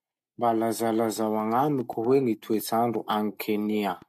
Mba lazalazao agnamiko hoe gny toetsandro agny Kenya?